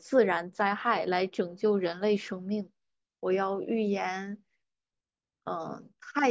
自然灾害来拯救人类生命？我要预言，嗯，太